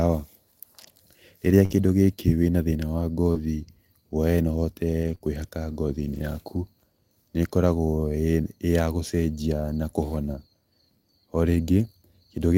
dawa, rĩrĩa kĩndũ gĩkĩ wĩna thĩna wa ngothi woe na ũhote kwĩgaka ngothi-inĩ yaku nĩ koragwo ĩya gũcenjia na kũhona, o rĩngĩ kĩndũ